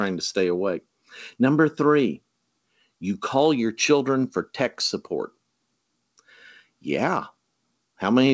trying to stay awake. Number three, you call your children for tech support. Yeah. How many